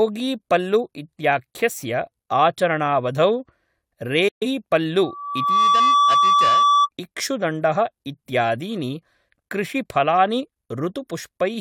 भोगी पल्लु इत्याख्यस्य आचरणावधौ, रेगी पल्लु इतीदम् अपि च इक्षुदण्डः इत्यादीनि कृषिफलानि ऋतुपुष्पैः